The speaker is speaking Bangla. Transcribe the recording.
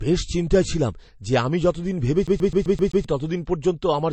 বেশ চিন্তায় ছিলাম যে আমি যতদিন ভেবেছি ততদিন পর্যন্ত হয়তো আমার